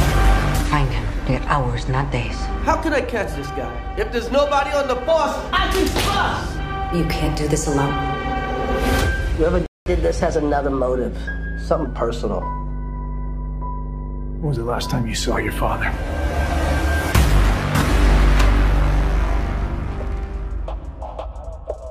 Find him. They're hours, not days. How can I catch this guy? If there's nobody on the force, I can bust! You can't do this alone. Whoever did this has another motive, something personal. When was the last time you saw your father?